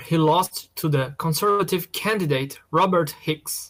he lost to the Conservative candidate Robert Hicks.